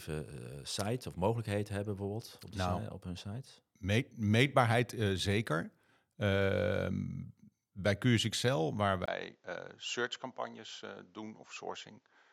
site of mogelijkheden hebben bijvoorbeeld op, de nou, op hun site? Meet, meetbaarheid zeker. Ehm, bij QSXL, waar wij eh, searchcampagnes eh, doen of sourcing,